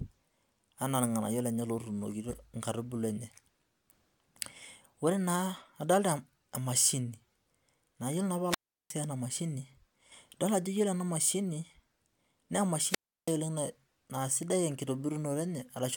anaa irnganayio lenye otuunokitio nkaitubulu enye ore na adolta emashini nayieu nalobalimu enamashini ore enamashini na emashini oleng na sidai enkitobirunye enye